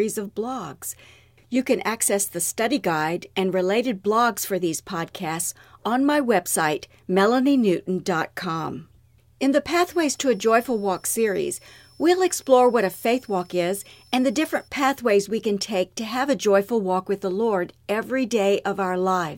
of blogs. You can access the study guide and related blogs for these podcasts on my website, melanienewton.com. In the Pathways to a Joyful Walk series, We'll explore what a faith walk is and the different pathways we can take to have a joyful walk with the Lord every day of our lives.